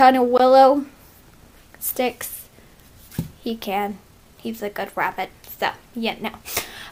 ton of Willow sticks, he can. He's a good rabbit. So, yeah, no.